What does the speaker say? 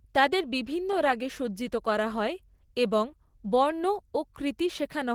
তাদের বিভিন্ন রাগে সজ্জিত করা হয় এবং বর্ণ ও কৃতি শেখানো